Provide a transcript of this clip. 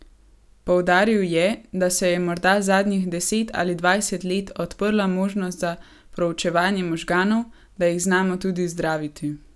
Poudaril je, da se je morda zadnjih deset ali dvajset let odprla možnost za proučevanje možganov, da jih znamo tudi zdraviti.